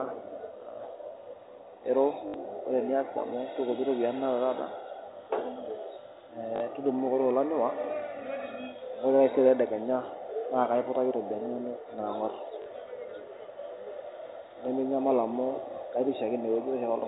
ero ore enias amu kekuti iropiyani naata taata, ee tudumu kuloolan yawa ore taisere tedekenya naa kaiputa iropiyani inono naang'or, neminyal amuu katii oshiake ene weji ore oshiake